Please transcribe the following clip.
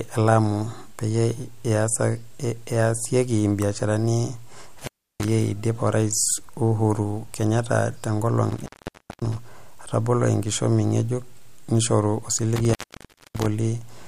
e Lamu peyie easiaki imbiasharani peyie eidip Orais Uhuk=ru Kenyatta tengolong atabolo enkishomi ngejuk neishoru osiligi kebolii